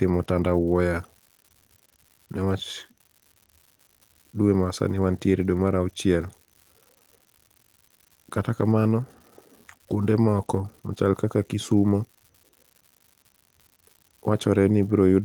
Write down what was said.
otimo tanda wuoya, newach dwe ma sani wantiere, dwe mar auchiel. Kata kamano, kuonde moko machal kaka Kisumo wachore ni biro yudo